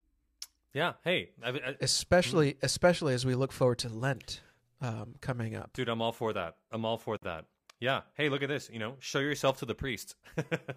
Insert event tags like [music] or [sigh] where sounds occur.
Yeah. Hey. I, I, especially, mm-hmm. especially as we look forward to Lent um, coming up. Dude, I'm all for that. I'm all for that. Yeah. Hey, look at this. You know, show yourself to the priest. [laughs]